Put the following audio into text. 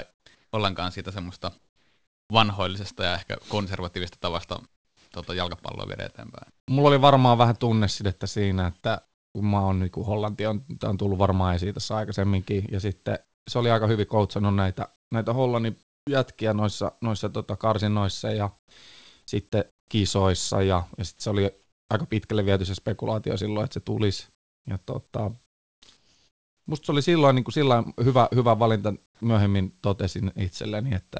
ollenkaan siitä semmoista vanhoillisesta ja ehkä konservatiivista tavasta tota, jalkapalloa viedä eteenpäin. Mulla oli varmaan vähän että siinä, että kun mä oon niin Hollanti, on, on tullut varmaan esiin tässä aikaisemminkin, ja sitten se oli aika hyvin koutsannut näitä, näitä Hollannin jätkiä noissa, noissa tota, karsinoissa ja sitten kisoissa ja, ja sitten se oli aika pitkälle viety se spekulaatio silloin, että se tulisi. Ja tota, musta se oli silloin niin kuin hyvä, hyvä valinta. Myöhemmin totesin itselleni, että